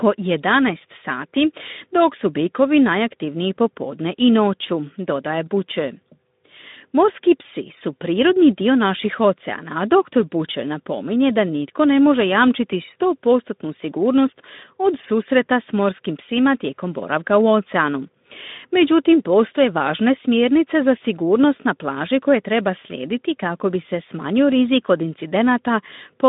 11 sati, dok su bikovi najaktivniji popodne i noću, dodaje Buče. Morski psi su prirodni dio naših oceana, a dr. Bučer napominje da nitko ne može jamčiti 100% sigurnost od susreta s morskim psima tijekom boravka u oceanu. Međutim, postoje važne smjernice za sigurnost na plaži koje treba slijediti kako bi se smanjio rizik od incidenata